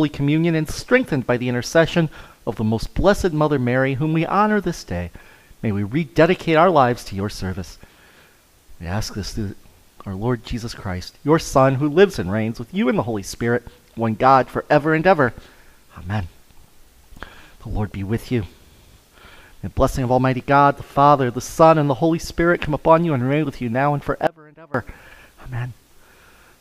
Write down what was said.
Communion and strengthened by the intercession of the most blessed Mother Mary, whom we honor this day, may we rededicate our lives to your service. We ask this through our Lord Jesus Christ, your Son, who lives and reigns with you in the Holy Spirit, one God, forever and ever. Amen. The Lord be with you and blessing of Almighty God, the Father, the Son, and the Holy Spirit come upon you and remain with you now and forever ever. Amen.